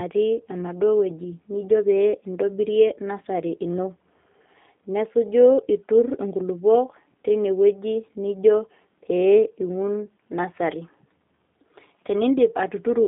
natii enaduo wueji nijo pe intobirie nasari ino. Nesuju itur inkulukuok teinewueji nijo pe in nasari. Teniidip atuturo